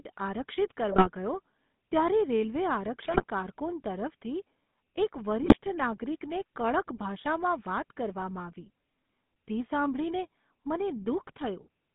આરક્ષિત કરવા ગયો ત્યારે રેલવે આરક્ષણ કારકુન તરફથી એક વરિષ્ઠ નાગરિકને કડક ભાષામાં વાત કરવામાં આવી તે સાંભળીને મને દુઃખ થયું.